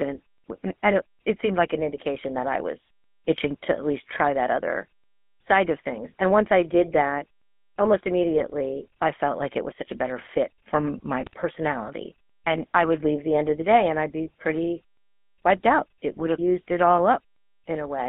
been. And it, it seemed like an indication that I was itching to at least try that other side of things. And once I did that, almost immediately, I felt like it was such a better fit for my personality. And I would leave the end of the day and I'd be pretty wiped out. It would have used it all up in a way.